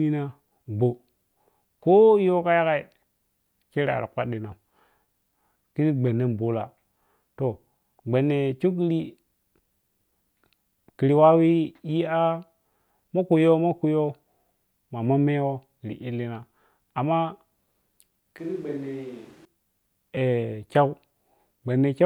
dikhina gwo kho yoh kha yagai khire arkhodɗina to gwanne bulah to gwanne shukhuri kuri waweh diya makhu yoh makhu yoh ma man meghe khiri illinah amma khiʒi gwanne kyau kyau